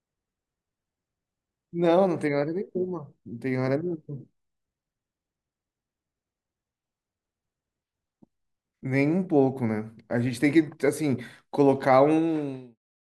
Não, não tem hora nenhuma. Não tem hora nenhuma. Nem um pouco, né? A gente tem que, assim, colocar um,